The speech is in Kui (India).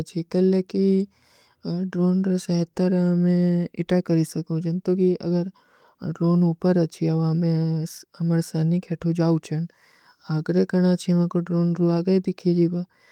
ଚୀଜୀ କଲ ହୈ କି ଡ୍ରୋନ ଡ୍ରେସ୍ଟ ହୈ ତର ହମେଂ ଇତା କରୀ ସକୋ। ଜଂତୋ କି ଅଗର ଡ୍ରୋନ ଉପର ହୈ ଚୀଜୀ, ଅବ ହମେଂ ହମର ସହନୀ ଖେଟ ହୋ ଜାଊଚେଂ। ଅଗର କଣାଚୀ ମେଂ ଡ୍ରୋନ ଡ୍ରୂ ଆଗଏ ଦିଖୀଜୀବା,